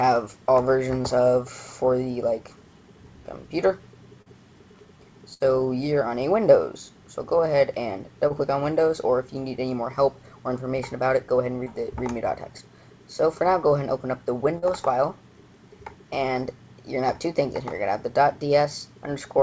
have all versions of for the like computer. So you're on a Windows. So go ahead and double click on Windows, or if you need any more help or information about it, go ahead and read the readme.txt. So for now, go ahead and open up the Windows file and you're gonna have two things in here. You're gonna have the .ds underscore